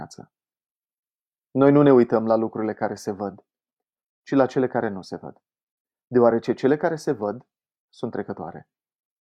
măreață. Noi nu ne uităm la lucrurile care se văd, ci la cele care nu se văd. Deoarece cele care se văd sunt trecătoare,